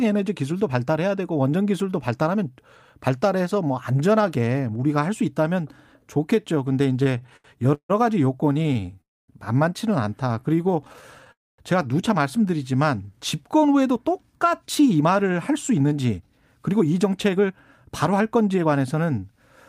에너지 기술도 발달해야 되고 원전 기술도 발달하면 발달해서 뭐 안전하게 우리가 할 수 있다면 좋겠죠. 근데 이제 여러 가지 요건이 만만치는 않다. 그리고 제가 누차 말씀드리지만 집권 후에도 똑같이 이 말을 할 수 있는지 그리고 이 정책을 바로 할 건지에 관해서는